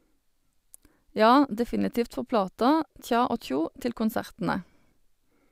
Ja, definitivt for plata, tja og tjo, til konsertene.